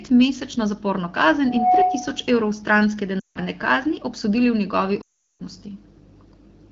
devetmesečno zaporno kazen in tri tisoč evrov stranske denarne kazni obsodili v njegovi odsotnosti.